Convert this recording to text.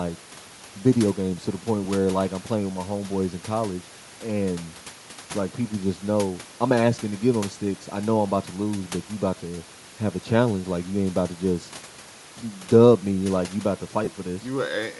like video games to the point where like I'm playing with my homeboys in college and like people just know I'm asking to get on the sticks. I know I'm about to lose, but you about to have a challenge. Like you ain't about to just dub me like you about to fight for this. You were eh,